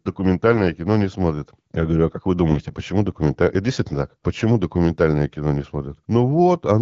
документальное кино не смотрит. Я говорю, а как вы думаете, почему документальное... Это действительно так. Почему документальное кино не смотрят? Ну вот,